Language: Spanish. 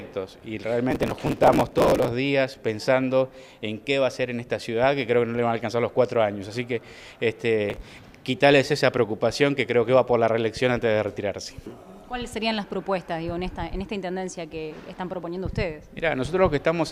proyectos y realmente nos juntamos todos los días pensando en qué va a ser en esta ciudad que creo que no le van a alcanzar los cuatro años. Así que este, quítales esa preocupación que creo que va por la reelección antes de retirarse. ¿Cuáles serían las propuestas digo, en, esta, en esta intendencia que están proponiendo ustedes? Mira, nosotros lo que estamos